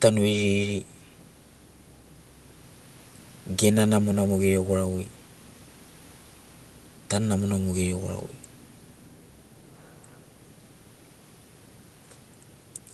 tanu eiri eiri gena namo namo gere goragoi tanu namo namo gere gora goi